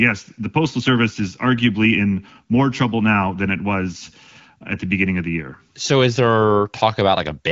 yes, the Postal Service is arguably in more trouble now than it was at the beginning of the year. So, is there talk about like a